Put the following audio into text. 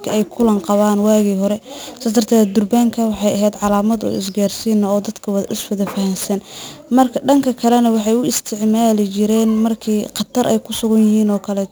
ay kulan qawaan waagi hore Sidaas darteed durbaanka waxey eheed calamad is garsiin ah oo dadka is-wada fahansan ,marka dhanka kale na waxey u isticmaali jireen markii khatar ay ku sugan yihiin oo kaleeto